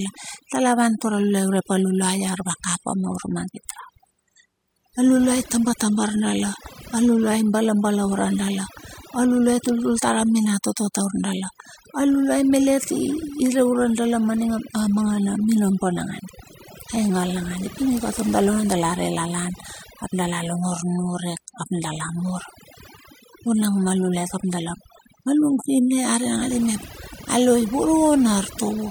dala dala wan taur a luliuai, urep aluluai i arvakapa ma armagit rap. A luluai tabtabar dala, aluluai i balabalure dala, a luluai a tultul tar a minatoto taur dala. A luluai malet i ireure dala ma mangana minobo nangandi, ai nangadi pi ka taur dala ono dala re lelan, ap dala longor niurek, ap dala mur vunang. A luluai ka ap dala, ma nung kine a rena ngandi mepa lo i voro na artovo.